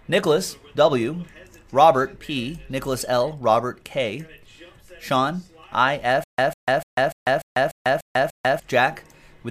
Nicholas W, Robert P, Nicholas L, Robert K, Sean I, F, Jack